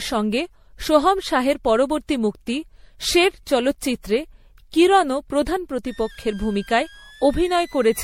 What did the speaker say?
সঙ্গে সোহম শাহের পরবর্তী মুক্তি, 'শের' চলচ্চিত্রে কিরণও প্রধান প্রতিপক্ষের ভূমিকায় অভিনয় করেছেন।